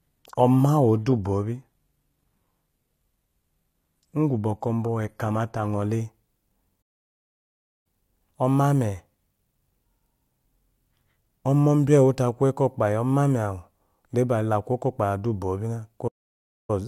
umawuode ubwpo bi ugwu bwɔkɔowo ekama te a gole oma ame, oma ombi uwewu te aku wu okpayi oma ombi uwewu ta aku wu okopayii oma ameh dai ele akokpayi awu dai ubwole ngha, kwao